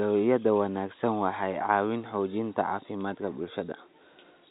Dalagyada wanaagsani waxay caawiyaan xoojinta caafimaadka bulshada.